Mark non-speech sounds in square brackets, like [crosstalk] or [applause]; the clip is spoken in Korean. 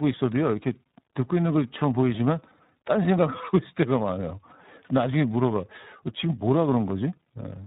있어도요. 이렇게 듣고 있는 것처럼 보이지만 딴 생각을 [laughs] 하고 있을 때가 많아요. 나중에 물어봐. 어, 지금 뭐라 그런 거지? 네.